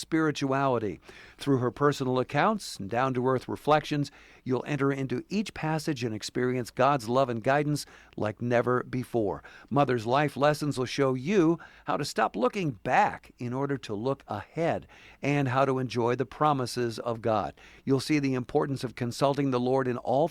Spirituality. Through her personal accounts and down to earth reflections, You'll enter into each passage and experience God's love and guidance like never before. Mother's Life Lessons will show you how to stop looking back in order to look ahead and how to enjoy the promises of God. You'll see the importance of consulting the Lord in all